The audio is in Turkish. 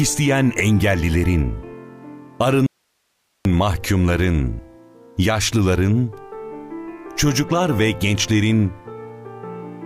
isteyen engellilerin, arınmayı mahkumların, yaşlıların, çocuklar ve gençlerin